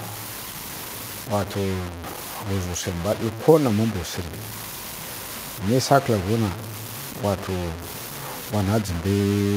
wa to ghǝzǝ ko na nama mbǝ swa mǝ swa kala gha wa na mbǝ